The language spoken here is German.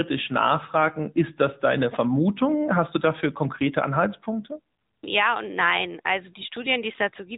kritisch nachfragen, ist das deine Vermutung? Hast du dafür konkrete Anhaltspunkte? Ja und nein. Also die Studien, die es dazu gibt,